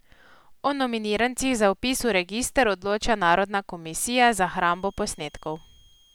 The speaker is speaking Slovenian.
O nominirancih za vpis v register odloča narodna komisija za hrambo posnetkov.